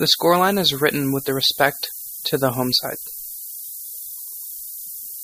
The scoreline is written with respect to the home side.